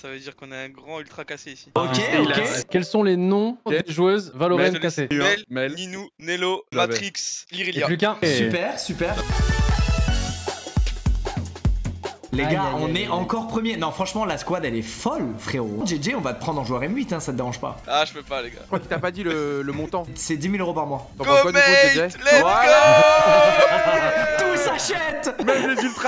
Ça veut dire qu'on a un grand ultra cassé ici. Ok, ah, ok. Quels sont les noms des joueuses Valorant cassées Mel, Mel, Ninou, Nello, Matrix, Lirilia. Plus qu'un. Super, super. Les gars, on est encore premier. Non, franchement, la squad elle est folle, frérot. JJ, on va te prendre en joueur M8, hein, ça te dérange pas. Ah, je peux pas, les gars. T'as pas dit le, montant C'est 10 000 euros par mois. Go, mate, du coup, JJ let's voilà. go Même les ultra